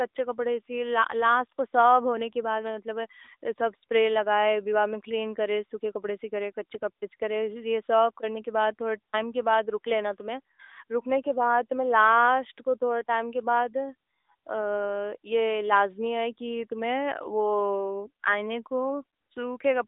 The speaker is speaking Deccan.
کچے کپڑے سے لاسٹ کو صاف ہونے کے بعد مطلب ہے سب سپرے لگائے، بیوا میں کلین کرے، سوکھے کپڑے سے کرے، کچے کپڑے سے کرے۔ یہ سب کرنے کے بعد تھوڑا ٹائم کے بعد رکھ لینا تمہیں، رکھنے کے بعد تمہیں لاسٹ کو تھوڑا ٹائم کے بعد یہ لازمی ہے کہ تمہیں آئینہ کو سوکھے